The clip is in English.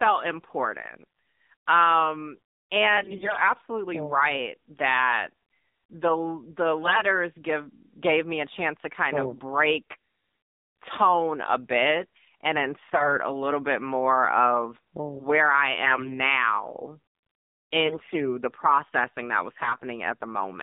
felt important. Um, and you're absolutely mm-hmm. right that the the letters give gave me a chance to kind mm-hmm. of oh. break tone a bit and insert a little bit more of mm-hmm. where I am now into the processing that was happening at the moment.